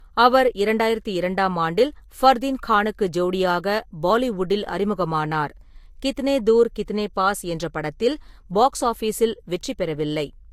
அவர் இரண்டாயிரத்து இரண்டாம் ஆண்டில் ஃபர்தீன் கானுக்கு ஜோடியாக பாலிவுட்டில் அறிமுகமானார், கித்னே தூர் கித்னே பாஸ் என்ற படத்தில் பாக்ஸ் ஆபிஸில் வெற்றி பெறவில்லை.